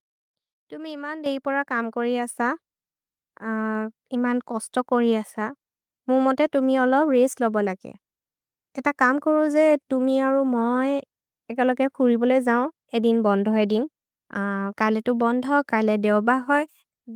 तुमि इमन् देहिपर कम् कोरि अस, इमन् कोस्तो कोरि अस। मुमोते तुमि अल रेस् लबो लगे। एत कम् करो जे तुमि अरो मए एक लोके खुरि बोले जओ। ए दिन् बन्द् हो, ए दिन्। कैले तु बन्द् हो, कैले देओ ब होइ।